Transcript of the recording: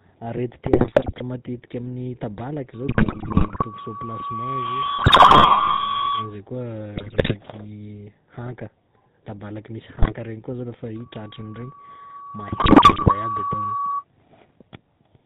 Arety tena fahita matetiky amin'ny tabalaky zao de toxoplasmose, de magnaraky an'izay koa resaky hanka, tabalaky misy hanka regny koa zao lafa i tratrin'iregny mahia be zay aby ataony.